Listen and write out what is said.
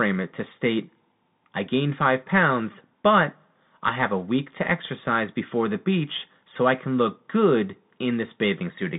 it to state, I gained five pounds, but I have a week to exercise before the beach so I can look good in this bathing suit